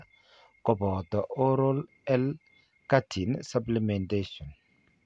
kobooto oral L cartine supplementation